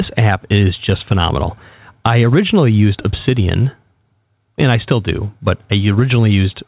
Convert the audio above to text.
this app is just phenomenal. I originally used Obsidian and I still do, but I originally used